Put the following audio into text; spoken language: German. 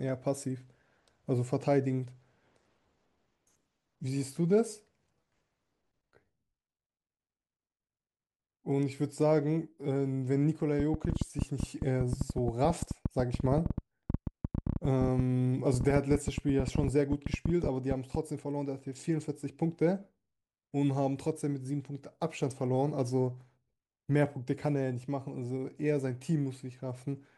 eher passiv, also verteidigend. Wie siehst du das? Und ich würde sagen, äh, wenn Nikola Jokic sich nicht äh, so rafft, sage ich mal, Ähm, also der hat letztes Spiel ja schon sehr gut gespielt, aber die haben es trotzdem verloren. Der hatte 44 Punkte und haben trotzdem mit 7 Punkten Abstand verloren. Also mehr Punkte kann er ja nicht machen. Also eher sein Team muss sich raffen,